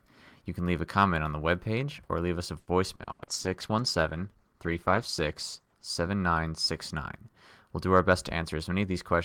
You can leave a comment on the webpage or leave us a voicemail at 617 356 7969. We'll do our best to answer as many of these questions